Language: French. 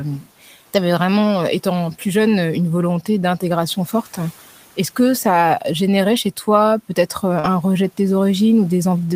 euh, tu avais vraiment, euh, étant plus jeune, euh, une volonté d'intégration forte. Est-ce que ça générait chez toi peut-être un rejet de tes origines ou des envies de